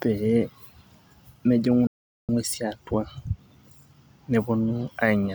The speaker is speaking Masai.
pee mepuonu nguesin aager. neku